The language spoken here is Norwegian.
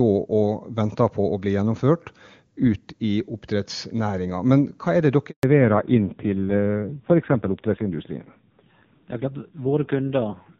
lå og venta på å bli gjennomført, ut i oppdrettsnæringa. Men hva er det dere leverer inn til eh, f.eks. oppdrettsindustrien? Jeg er glad at våre kunder